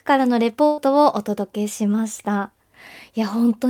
からのレポートをお届けしましたいや本当